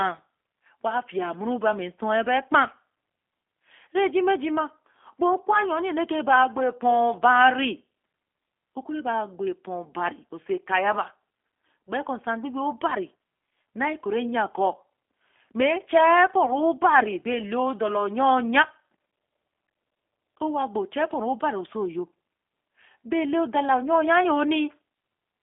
wa fiya mur ru be mi e dor wa be kpa re jima jima okur ton ni re ke ba gbo eo obari, o ku re ba gbo epo obari, oso kayaba, gbere ko nsan kpei kpei obari na yi ko re yen ko, mme e chaā epo ru obari be ene odala o yen o yen owa gbo o char epo. ru obari oso npio yo be ene dala e oyo yen yon ni